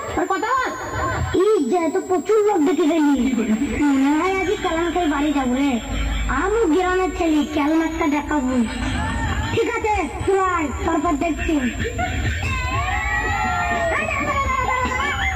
তো প্রচুর লোক দেখে গেলি মনে বাড়ি যাবো রে আমি গ্রামের ছেলে ক্যালমাটটা দেখাবো ঠিক আছে তুই তারপর দেখছি